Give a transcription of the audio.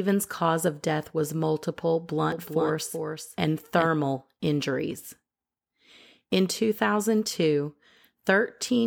Stephen's cause of death was multiple blunt force and thermal injuries. In 2002, 13